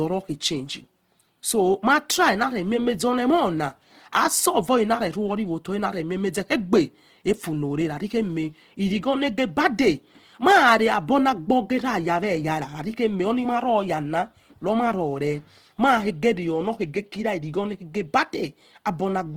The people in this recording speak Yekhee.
le ghe change, so mao toy na make sure orlemona ai solve hare reotune, mare meimeze egbe ofude. Keigwo le ge bade mai rebonaigbo raya wo eyara orni maro yala khavi kheme orhi mao yala hi maire mai ghe kene laigwo legebode abona igbo